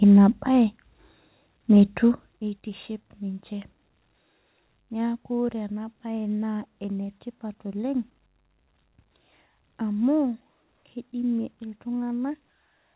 ina baye neitu eitiship ninche. Neaku ore ena baye naa ene tipat oleng' amu keidimie iltung'ana